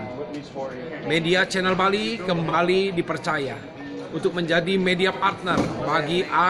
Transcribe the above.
Media Channel Bali kembali dipercaya untuk menjadi media partner bagi